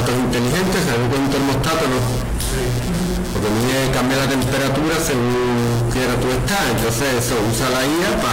inteligentes, ¿sabes con un no? te cambia la temperatura según quiera tú estás. Entonces eso, usa la IA para